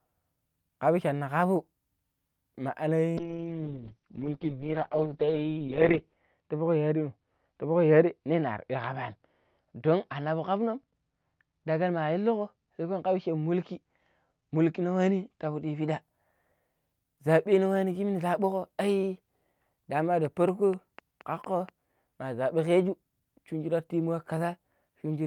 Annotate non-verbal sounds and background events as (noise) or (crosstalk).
kaabi shanna kaabu ma'ana (hesitation) mulki ta mira ta yare ta fok yaare ta fok yare ta foke yare nenar iya-kabaanim don a nabu kafnom, daga ma illuko meko kaabi cha, mulki, mulkino wane ti pidi yu piidda zabeno wane shimi i daman da farko kakko ma zabikeju shu shira ti yiimuwe kaza, shirur